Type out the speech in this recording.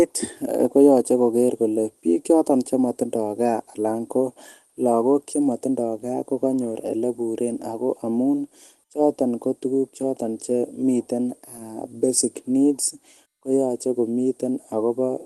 koyoche koker kole biik choton chemotindoo kaa anan lakok chemotindoo kaa ko konyor eleburen ako amun choton ko tuguk choton miten basic needs koyoche komiten akobo